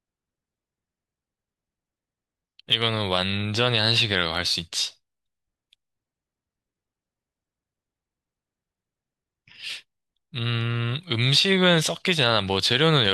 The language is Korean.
이거는 완전히 한식이라고 할 수 있지. 음, 음식은 섞이지 않아. 뭐 재료는